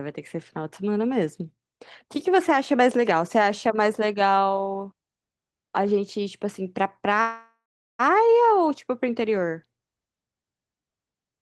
vai ter que ser final de semana mesmo. O que que você acha mais legal? Você acha mais legal a gente ir, tipo assim, pra praia ou, tipo, pro interior?